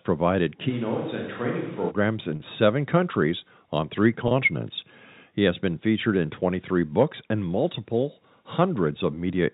provided keynotes and training programs in seven countries on three continents. He has been featured in 23 books and multiple hundreds of media